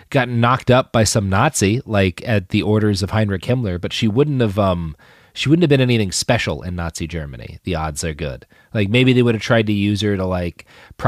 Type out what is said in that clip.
gotten knocked up by some Nazi like at the orders of Heinrich Himmler, but she wouldn't have um she wouldn't have been anything special in Nazi Germany. The odds are good. Like maybe they would have tried to use her to like